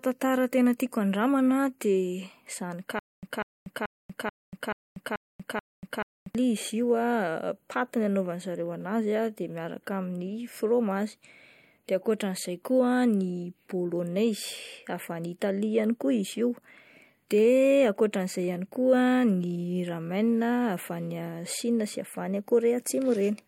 ara-tantara tena tiako handramana de izany Italia izy io paty no anaonany zareo anazy ah de miaraka amin'ny fromazy, de akotran'izay koa ny bôlônaizy avy any Italia ihany koa izy io de akoatran'izay ihany koa ny ramen any Sina sy avy any Korea Atsimo ireny.